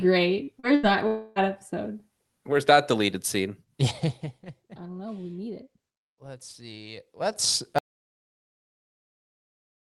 great. Where's that? that episode? Where's that deleted scene? I don't know. We need it. Let's see. Let's Elizabeth